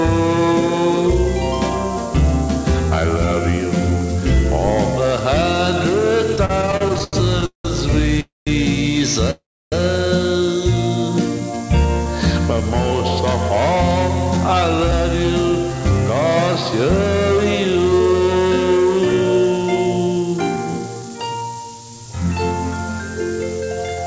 through. I love you all the hundred thousand reasons, but most of all, I love you cause you're.